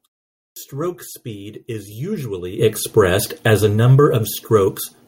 Stroke speed is usually expressed as a number of strokes